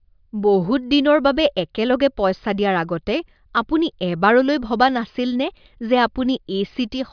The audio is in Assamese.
বহুত দিনৰ বাবে একেলগে পইচা দিয়াৰ আগতে আপুনি এবাৰলৈ ভবা নাছিলনে যে আপুনি এ.চি.টি.